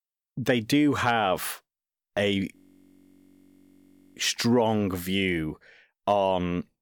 they do have a strong view on